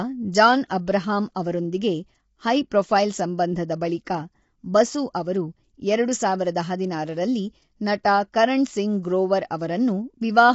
John Abraham ಅವರೊಂದಿಗೆ high profile ಸಂಬಂಧದ ಬಳಿಕ, ಬಸು ಅವರು ಎರಡು ಸಾವಿರದ ಹದಿನಾರರಲ್ಲಿ ನಟ ಕರಣ್ ಸಿಂಗ್ ಗ್ರೋವರ್ ಅವರನ್ನು